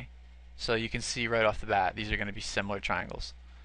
so you can see right off the bat these are going to be similar triangles